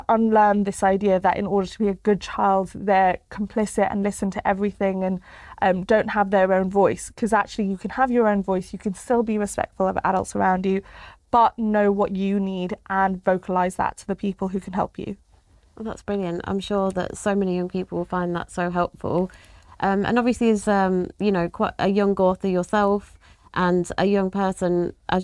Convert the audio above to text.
unlearn this idea that in order to be a good child, they're complicit and listen to everything and um, don't have their own voice. Because actually, you can have your own voice, you can still be respectful of adults around you, but know what you need and vocalize that to the people who can help you. Well, oh, that's brilliant. I'm sure that so many young people will find that so helpful. Um, and obviously, as um, you know, quite a young author yourself, and a young person, as